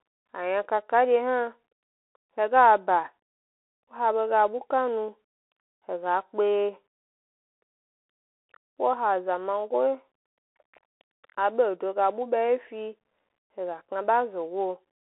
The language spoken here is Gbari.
aynakaka dye hna, he ga ba, ha be ga buka nu he ga kpe ye, ko he azamagoyi a bedo ga bu ba wye fi, he ga kna ba zogo,